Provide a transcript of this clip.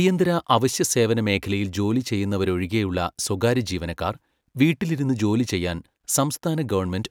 അടിയന്തര അവശ്യ സേവന മേഖലയിൽ ജോലി ചെയ്യുന്നവരൊഴികെയുള്ള സ്വകാര്യ ജീവനക്കാർ വീട്ടിലിരുന്ന് ജോലി ചെയ്യാൻ സംസ്ഥാന ഗവണ്മെൻറ്റ്